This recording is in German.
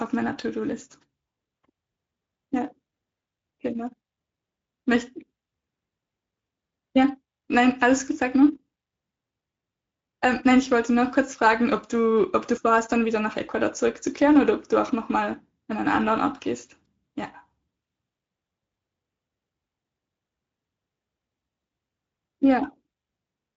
auf meiner To-Do-List. Ja, genau. Möcht ja, nein, alles gut, sag nur. Ähm, nein, ich wollte nur kurz fragen, ob du, ob du vorhast, dann wieder nach Ecuador zurückzukehren oder ob du auch nochmal an einen anderen Ort gehst. Ja. Ja,